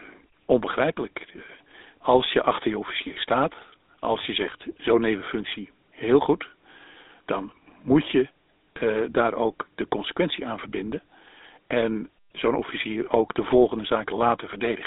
onbegrijpelijk. Als je achter je officier staat, als je zegt zo'n nevenfunctie heel goed, dan moet je eh, daar ook de consequentie aan verbinden. En zo'n officier ook de volgende zaak laten verdedigen.